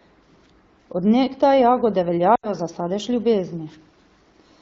Od nekdaj jagode veljajo za sadež ljubezni.